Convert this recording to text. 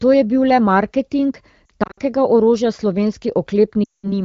to je bil le marketing, takega orožja slovenski oklepniki